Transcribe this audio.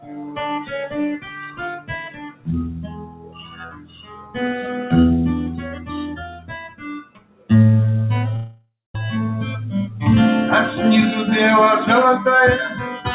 снизу бело золотая